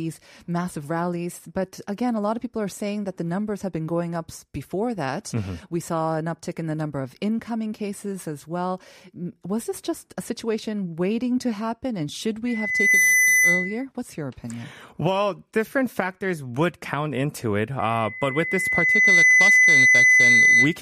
these massive rallies? But again, a lot of people are saying that the numbers have been going up before that. Mm-hmm. We saw an uptick in the number of incoming cases as well. Was this just a situation waiting to happen and should we have taken action earlier? What's your opinion? Well, different factors would count into it. Uh, but with this particular cluster infection, we